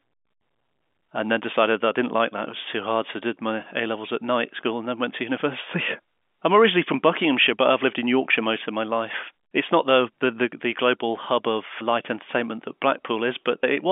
and then decided that I didn't like that. It was too hard. So I did my A levels at night school and then went to university. I'm originally from Buckinghamshire, but I've lived in Yorkshire most of my life. It's not the, the, the, the global hub of light entertainment that Blackpool is, but it